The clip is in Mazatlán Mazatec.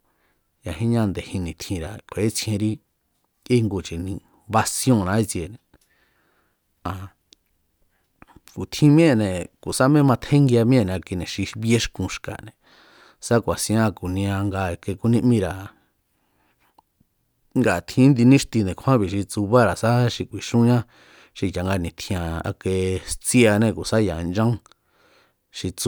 yajínñá nde̱jin ni̱tjinra̱ kju̱e̱étsjierí íngu chi̱ni basíónna ítsiene̱ aa̱n ku̱ tjin míée̱ne̱ ku̱ sáme matjengia míée̱ ni̱a kuine̱ xi bíexkun xka̱ne̱ sá ku̱a̱síán ku̱nia nga i̱ke kúní míra̱ ngaa̱ tjin índi níxti nde̱kjúánbi̱ xi tsubára̱ sá xi ku̱i̱xúnñá xi ya̱nga ni̱tjira̱ ake jtsíanée̱ ku̱ sá ya̱a nchán xi